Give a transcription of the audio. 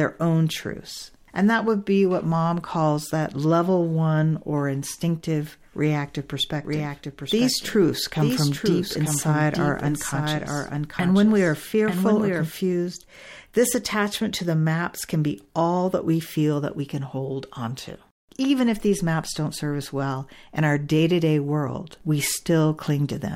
their own truths. And that would be what mom calls that level one or instinctive reactive perspective. These truths come from deep inside our unconscious. And when we are fearful or confused, this attachment to the maps can be all that we feel that we can hold onto even if these maps don't serve us well in our day to day world, we still cling to them.